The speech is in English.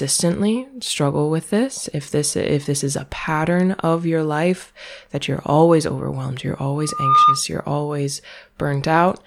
consistently struggle with this if this if this is a pattern of your life that you're always overwhelmed you're always anxious you're always burnt out